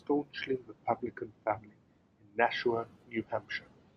"staunchly Republican family" in Nashua, New Hampshire.